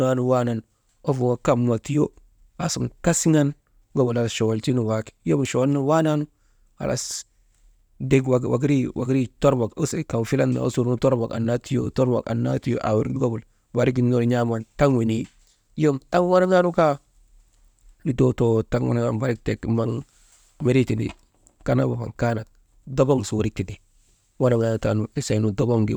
waanan ofoo kam ma tiyo aasun kasiŋan walaka chuwaltuu nun waaki, yom chuwaltuu nun waanaanu dek wakarii«hesitation» filan naa osur nu wakari tormbok annaa tiyo aawir ka gabul barik gin ner n̰aaman taŋ weneyi taŋ wanaŋaa tiyoonu, yom taŋ wanavaa nu kaa, lutoo too barik tiyoonu maŋ mindrii tindi, kanaa mabaŋ kaa nak dabaŋ su wurik milii tindi, wanaŋaataamu esee nu daŋgin